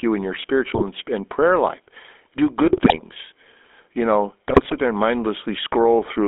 you in your spiritual and, and prayer life. Do good things. You know, don't sit there and mindlessly scroll through,